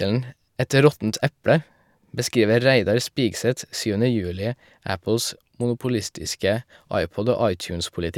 "Et råttent eple" beskriver Reidar Spigseth 7. juli Apples monopolistiske iPod- og iTunes-politikk.